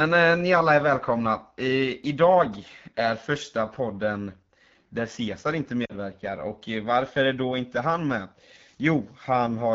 eh, ni alla är välkomna. I, idag är första podden där Cesar inte medverkar och eh, varför är då inte han med? Jo, han har